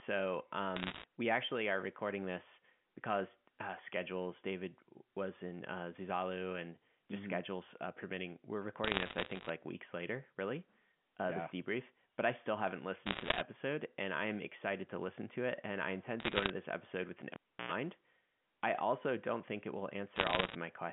So um, we actually are recording this because uh, schedules. David was in uh, Zuzalu and just mm schedules uh, permitting. We're recording this, I think, like weeks later, really uh, yeah. this debrief, but I still haven't listened to the episode and I am excited to listen to it. And I intend to go into this episode with an mind. I also don't think it will answer all of my